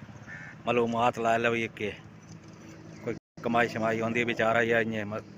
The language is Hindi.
मलूमात लाई लैओ कि कोई कमाई शमाई औंदी बेचारा या इ'यां